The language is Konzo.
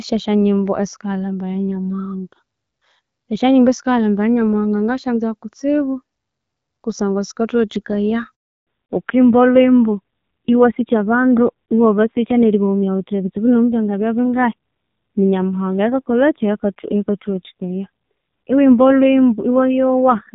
sye syanyimbo esikahalhamba ya nyamuhanga esya nyimbo esikahalhamba ya nyamuhanaga ngasyanza kutsibu kusangwa sikawathikaya ghukimba olhwimbo ewasikya abandu ewabasikya neri baghumya ghuthi ebitsibu nemubyangabya bingahi ni nyamuhanga ayukakolhaki oyukawathi oyukawathikaya ewimba olhwimbo ewayowa